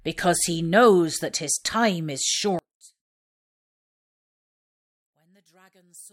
because he knows that his time is short. When the dragon saw